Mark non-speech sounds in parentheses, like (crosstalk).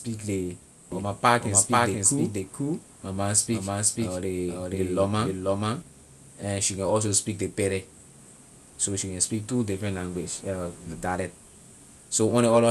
speak ley or my pa can speak ley kru my ma speak (hesitation) ley ley lorma and she can also speak ley kpelleh so she can speak two different language or dialect so on ley other